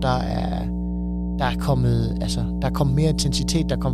Der er, der er kommet, altså, der er kommet mere intensitet, der er kommet